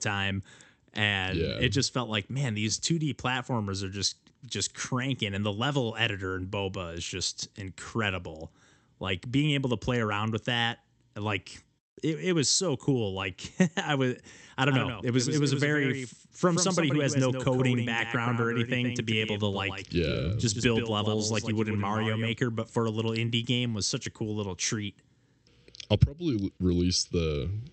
time and yeah. it just felt like man these 2d platformers are just just cranking and the level editor in boba is just incredible like being able to play around with that like it, it was so cool like i was i don't know it was it was a very from somebody who has no coding background or anything to be able to like yeah just build levels like you would in mario maker but for a little indie game was such a cool little treat i'll probably release the